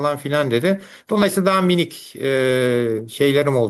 filan dedi. Dolayısıyla daha minik e, şeylerim oldu,